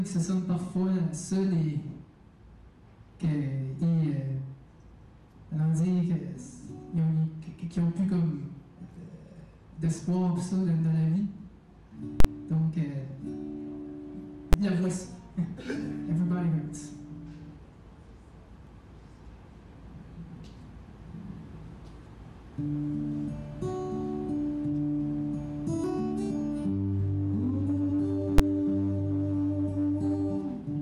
qui se sentent parfois seules et euh, qui ont, plus comme euh, d'espoir dans, la vie. Donc, euh, la voici. Everybody hurts.